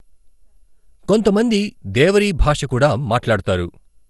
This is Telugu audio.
కొంతమంది దేవరీ భాష కూడా మాట్లాడతారు.